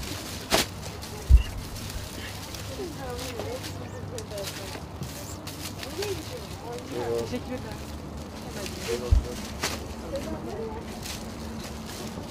Teşekkür ederim. Thank